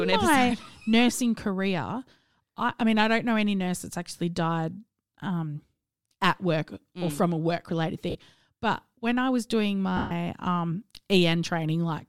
an episode. My nursing career, I, I, mean, I don't know any nurse that's actually died um, at work mm. or from a work related thing. But when I was doing my um, EN training, like